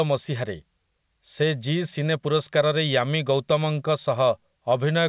ମସିହାରେ, ସେ Zee cine ପୁରସ୍କାରରେ ୟାମି ଗୌତମଙ୍କ ସହ ଅଭିନୟ